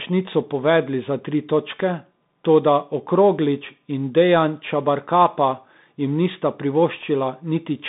končnico povedli za tri točke, toda Okroglič in Dejan Čabarkapa jim nista privoščila niti